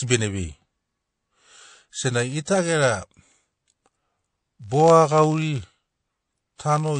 bene vei senagi gita gera boga gauri tanoi